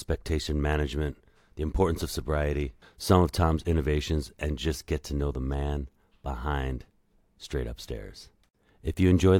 expectation management, the importance of sobriety, some of Tom's innovations, and just get to know the man behind Straight Up Stairs. If you enjoy